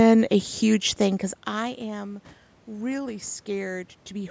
been a huge thing because I am really scared to be